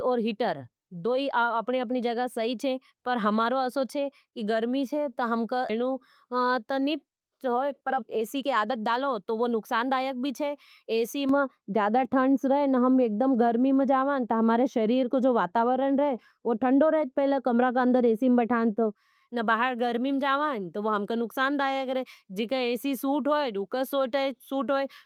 और हीटर, दो आपने जगा सई हैं पर हमारो असोच है कि गर्मी है तो हमका रहनू। तो नहीं होई, पर एसी की आदध डालो तो वो नुखसान दायाग भी है। एसी में ज़्यादा ठंड्स रहें और हम एकदम गर्मी में जावाँ तो हमारे शरीर को जो वातावरण रहे, वो थंड़ो रहे पहले कमरा का अंदर एसी में बठान तो और बाहर गर्मी में जावाँ, तो वो हमका नुकसान दायाग रहे। जीकों एसी सूट होई, रुकस सूट होई,